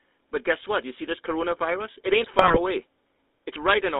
But guess what? You see this coronavirus? It ain't far away. It's right in our